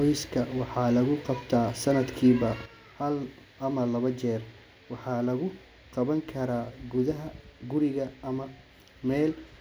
qoyska waxaa la qabta sanadkiwa hal mar,